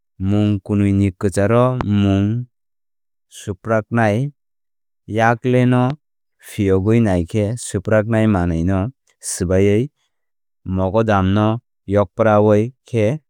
mwng kwnwi ni kwcharo mwng swpraknai. Yakle no phiyogwi naikhe swpraknai manwi no swbaiwi mogodam no yokpra oui khe